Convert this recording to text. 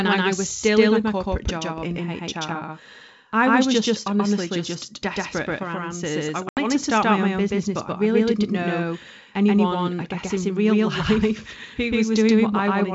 when I was still in my corporate job in HR, I was just honestly just desperate for answers. I wanted to start my own business, but I really didn't know anyone, I guess, in real life who was doing what I wanted